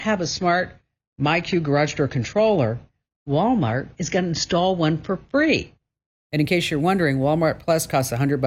have a smart MyQ garage door controller, Walmart is going to install one for free. And in case you're wondering, Walmart Plus costs 100